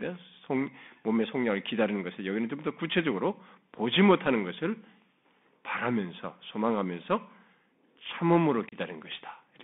몸의 성령을 기다리는 것을 여기는 좀 더 구체적으로 보지 못하는 것을 바라면서 소망하면서 참음으로 기다린 것이다.